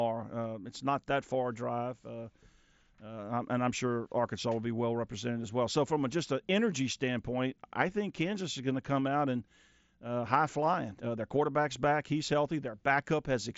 tomorrow. Uh, it's not that far drive. Uh, uh, and I'm sure Arkansas will be well represented as well. So, from a, just an energy standpoint, I think Kansas is going to come out and high flying. their quarterback's back; he's healthy. Their backup has